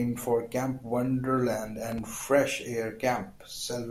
named for Camp Wonderland and Fresh Air Camp, Salvation